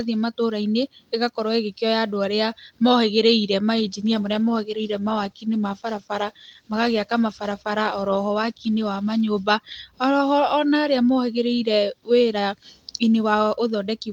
ĩrathiĩ matũra-inĩ, ĩgakorwo ĩkĩoya andũ arĩa mohĩgĩrĩire, mainjinia marĩa mohĩgĩrĩire mawaki-inĩ ma barabara, oroho waki-inĩ wa manyũmba, oroho onarĩa mohĩgĩrire wĩra-inĩ wa ũthondeki